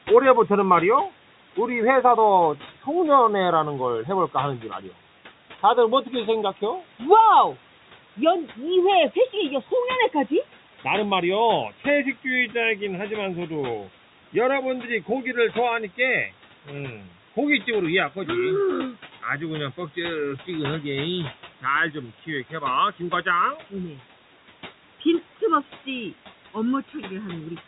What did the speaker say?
올해부터는 말이요. 우리 회사도 송년회라는 걸 해볼까 하는데 말이요. 다들 뭐 어떻게 생각해요? 와우! 연 2회 회식에 이어 송년회까지? 나는 말이요 채식주의자이긴 하지만서도 여러분들이 고기를 좋아하니까 음, 고깃집으로 예약하지 아주 그냥 뻑적지근하게 잘 좀 기획해봐 김 과장 오메 빈틈없이 업무 처리를 하는 우리